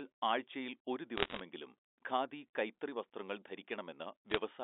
ആഴ്ചയിൽ ഒരു ദിവസമെങ്കിലും ഖാദി കൈത്തറി വസ്ത്രങ്ങൾ ധരിക്കണമെന്ന് വ്യവസായ